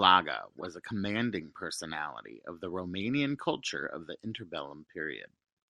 Blaga was a commanding personality of the Romanian culture of the interbellum period.